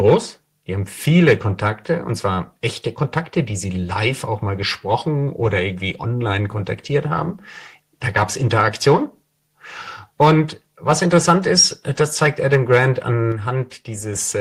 groß. Die haben viele Kontakte und zwar echte Kontakte, die sie live auch mal gesprochen oder irgendwie online kontaktiert haben. Da gab's Interaktion. Und was interessant ist, das zeigt Adam Grant anhand dieses,